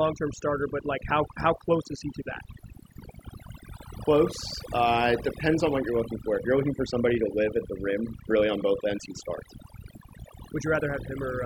long term starter, but like, how how close is he to that? Close. Uh, it depends on what you're looking for. If you're looking for somebody to live at the rim, really on both ends, he starts. Would you rather have him or